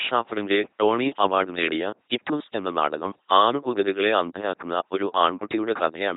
ഷാഫറിന്റെ Tony award നേടിയ Equus എന്ന നാടകം ആറ് കുതിരകളെ അന്ധരാക്കുന്ന ഒരു ആൺകുട്ടിയുടെ കഥയാണ്